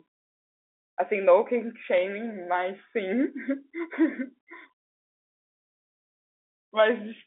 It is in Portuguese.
assim, no kink shaming, mas sim. Mas